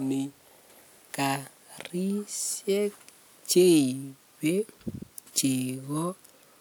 karishek cheibe cheko